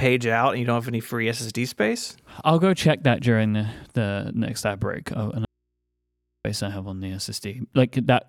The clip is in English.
page out and you don't have any free SSD space. I'll go check that during the, the next ad break uh, and space I have on the SSD. Like that,